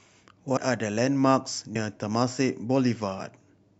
what are the landmarks near Temasek Boulevard